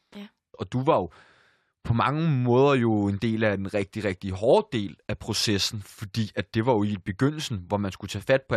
Ja. Og du var jo på mange måder jo en del af den rigtig, rigtig hårde del af processen, fordi at det var jo i begyndelsen, hvor man skulle tage fat på